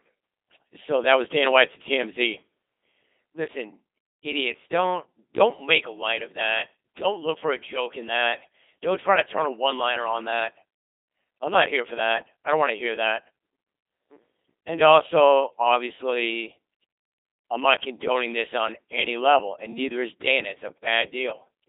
So that was Dana White's at TMZ. Listen, idiots, don't don't make light of that. Don't look for a joke in that. Don't try to turn a one liner on that. I'm not here for that. I don't want to hear that. And also, obviously, I'm not condoning this on any level, and neither is Dana. It's a bad deal.